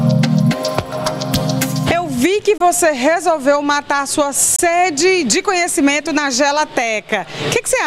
você resolveu matar sua sede de conhecimento na Gelateca. O que, que, você